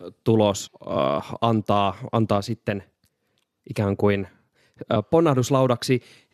tulos äh, antaa, antaa sitten ikään kuin ponnahduslaudaksi